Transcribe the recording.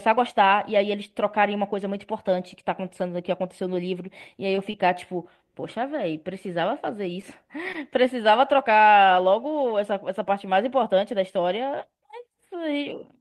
a gostar, e aí eles trocarem uma coisa muito importante que tá acontecendo, que aconteceu no livro, e aí eu ficar tipo, poxa, velho, precisava fazer isso. Precisava trocar logo essa, essa parte mais importante da história. Foi-